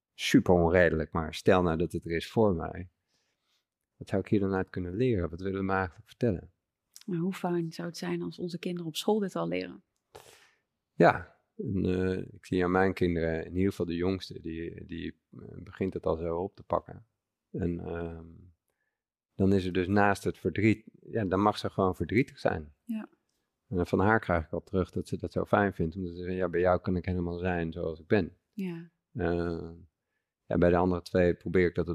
Super onredelijk, maar stel nou dat het er is voor mij. Wat zou ik hier dan uit kunnen leren? Wat willen we me eigenlijk vertellen? Maar hoe fijn zou het zijn als onze kinderen op school dit al leren? Ja, eh, ik zie aan mijn kinderen, in ieder geval de jongste, die, die eh, begint het al zo op te pakken. En ehm, dan is er dus naast het verdriet, ja, dan mag ze gewoon verdrietig zijn. Ja. En van haar krijg ik al terug dat ze dat zo fijn vindt. Omdat ze zegt, ja, bij jou kan ik helemaal zijn zoals ik ben. Ja. Uh, bij de andere twee probeer ik dat op